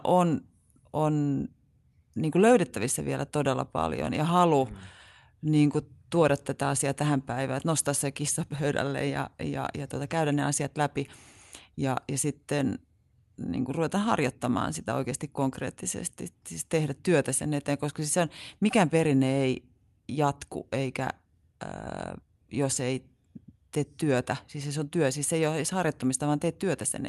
on, on niin löydettävissä vielä todella paljon ja halu mm. niin tuoda tätä asiaa tähän päivään, että nostaa se kissa pöydälle ja, ja, ja tota, käydä ne asiat läpi ja, ja sitten niin kuin ruveta harjoittamaan sitä oikeasti konkreettisesti, siis tehdä työtä sen eteen, koska siis se on, mikään perinne ei, jatku, eikä ää, jos ei tee työtä, siis se on työ, siis se ei ole edes harjoittamista, vaan tee työtä sen